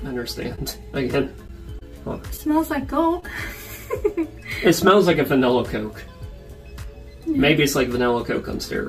understand. Again. Huh. Smells like Coke. it smells like a vanilla Coke. Maybe it's like vanilla Coke on